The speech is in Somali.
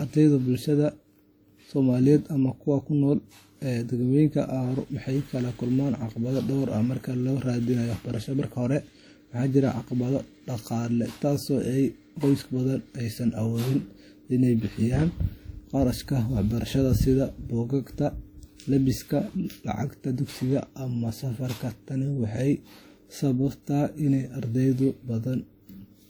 ardayda bulshada Soomaaliyeed ama kuwa ku nool deegaanada aan horumarsanayn waxay la kulmaan caqabadaha dhowr ah marka ay raadinayaan waxbarasho. Marka hore, waxaa jira caqabado dhaqaale, taasoo ah in qoysas badan aysan awoodin inay bixiyaan kharashaadka waxbarashada sida buugaagta, labiska, lacagta dugsiga, ama safarka. Tani waxay sababtaa in arday badan